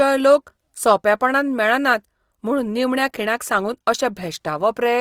लोक सोंपेपणान मेळनात म्हूण निमण्या खिणाक सांगून अशें भेश्टावप रे?